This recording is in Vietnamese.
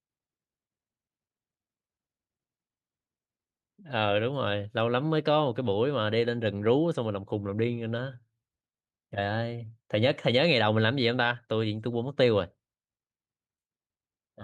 Ờ đúng rồi, lâu lắm mới có một cái buổi mà đi lên rừng rú xong rồi làm khùng làm điên lên đó. Trời ơi, thầy nhớ thầy nhớ ngày đầu mình làm gì không ta? Tôi hiện tôi quên mất tiêu rồi.